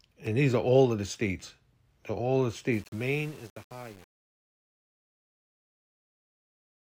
And these are all of the states. They're all the states. Maine is the highest. So Maine is up north for you